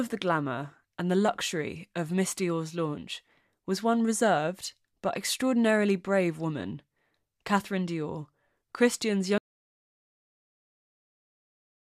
of the glamour and the luxury of Miss Dior's launch was one reserved but extraordinarily brave woman, Catherine Dior, Christian's younger